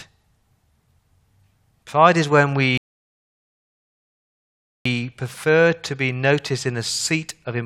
Pride is when we prefer to be noticed in a seat of